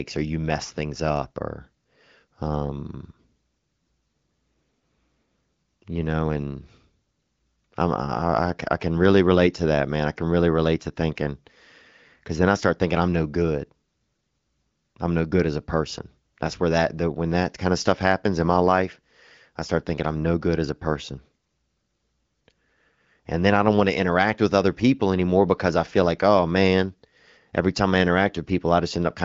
or you mess things up or um, you know, and I'm, I, I can really relate to that, man. I can really relate to thinking, because then I start thinking I'm no good. I'm no good as a person. That's where that, the, when that kind of stuff happens in my life, I start thinking I'm no good as a person. And then I don't want to interact with other people anymore because I feel like, oh man, every time I interact with people, I just end up kind